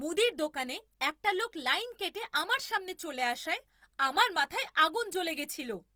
মুদির দোকানে একটা লোক, লাইন কেটে আমার সামনে চলে আসায় আমার মাথায় আগুন জ্বলে গেছিল।